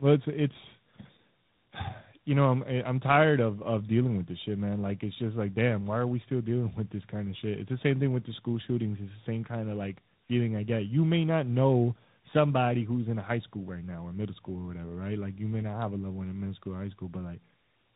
Well, it's it's you know, I'm I'm tired of of dealing with this shit, man. Like it's just like, damn, why are we still dealing with this kind of shit? It's the same thing with the school shootings. It's the same kind of like feeling I get. You may not know somebody who's in high school right now or middle school or whatever, right? Like you may not have a loved one in middle school or high school, but like